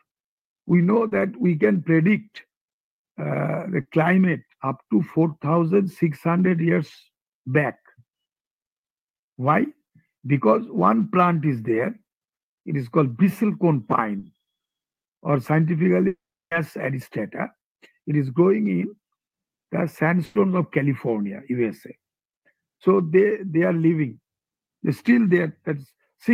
we know that we can predict uh, the climate up to 4,600 years back. Why? Because one plant is there. It is called bristlecone pine or scientifically aristata. It is growing in the sandstones of California, USA. So they, they are living. They're still there. That's